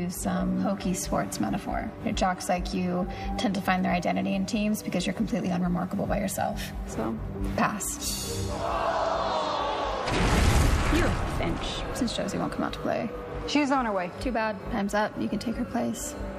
some hokey sports metaphor. You jocks like you tend to find their identity in teams because you're completely unremarkable by yourself. So, pass. You're a Finch. Since Josie won't come out to play. She's on her way. Too bad. Time's up. You can take her place.